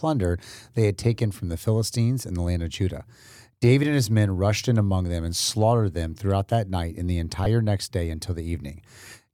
plunder they had taken from the Philistines and the land of Judah. David and his men rushed in among them and slaughtered them throughout that night and the entire next day until the evening.